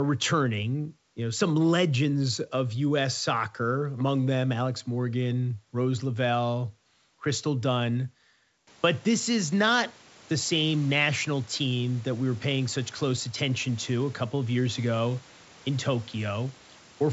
returning, you know, some legends of U.S. soccer, among them Alex Morgan, Rose Lavelle, Crystal Dunn. But this is not the same national team that we were paying such close attention to a couple of years ago in Tokyo or